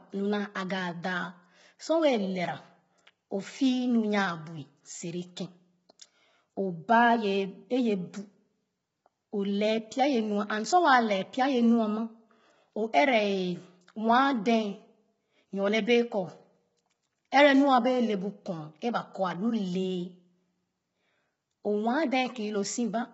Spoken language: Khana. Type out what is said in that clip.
naa aga dea sor wɛɛ le ɛ ra o tii nu nyan abuɛ sere ken o baa ye bu o leh pya ye nua a ma o ɛrɛ a nwa dee nyone bee kɔ ɛrɛ nu a bee lebu kɔɔn e-ba kɔ alol le̱ɛh o mua dee kii lo su ba